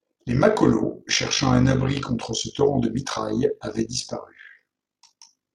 Les Makololos, cherchant un abri contre ce torrent de mitraille, avaient disparu.